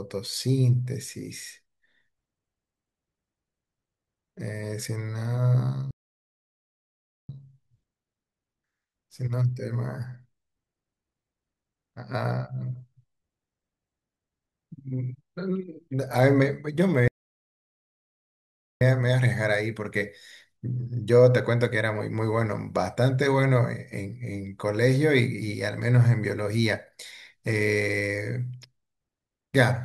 fotosíntesis. Eh, si no, si no estoy mal. Ah, ah, mm, mm, a ver, me- yo me voy a, me voy a arriesgar ahí porque yo te cuento que era muy, muy bueno, bastante bueno en, en colegio y, y al menos en biología. Eh, ya,